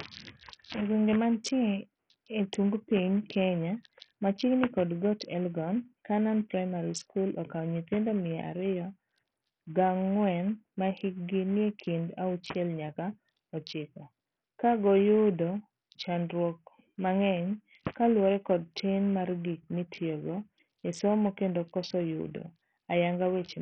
Egwenge mantie etung piny Kenya, machiegni kod got Elgon, Canaan Primary School okawo nyithindo mia ariyo ga gang'wenmahikgi nie kind auchiel nyaka ochiko. kagoyudo chandruok mang'eny kaluwore kod tin mar gik mitiyogo esomo kendo koso yudo AYANGA weche